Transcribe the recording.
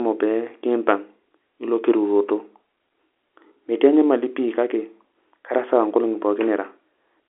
pee kiimpang' ilo kirutoto, metii enyamali pii kake Kara sawa nkolong'i pookin nira.